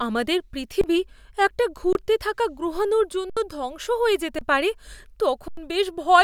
আমাদের পৃথিবী একটা ঘুরতে থাকা গ্রহাণুর জন্য ধ্বংস হয়ে যেতে পারে, তখন বেশ ভয়